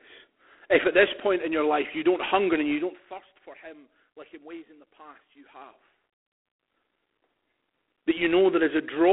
If at this point in your life you don't hunger and you don't thirst for Him like in ways in the past you have, that you know there is a draw